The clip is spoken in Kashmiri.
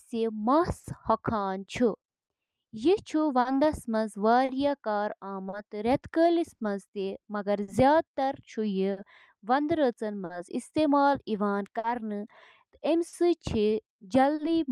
مَس خۄشٕک کرنہٕ خٲطرٕ چُھ آبُک بخارات تیز گژھان۔ ڈرائر چِھ پرتھ سٹرینڈ اندر عارضی ہائیڈروجن بانڈن ہنٛز تشکیل تیز تہٕ کنٹرول کرتھ، مس ہنٛز شکل تہٕ اندازس پیٹھ بہتر